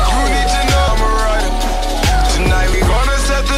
need to